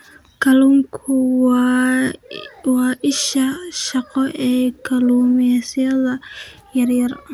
Kalluunku waa isha shaqo ee kalluumaysatada yaryar.